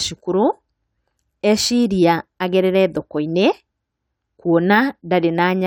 cukuru, eciria agerere thoko-inĩ, kuona ndarĩ na